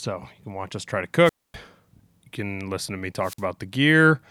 So you can watch us try to cook. You can listen to me talk about the gear